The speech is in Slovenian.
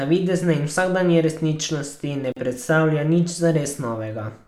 navidezne in vsakdanje resničnosti ne predstavlja nič zares novega.